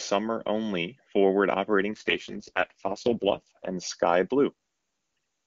summer-only forward operating stations at Fossil Bluff and Sky Blu.